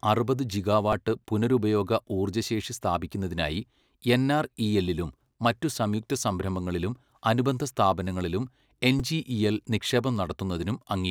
അറുപത് ജിഗാവാട്ട് പുനരുപയോഗ ഊർജശേഷി സ്ഥാപിക്കുന്നതിനായി എൻആർഇഎല്ലിലും മറ്റു സംയുക്തസംരംഭങ്ങളിലും അനുബന്ധസ്ഥാപനങ്ങളിലും എൻജിഇഎൽ നിക്ഷേപം നടത്തുന്നതിനും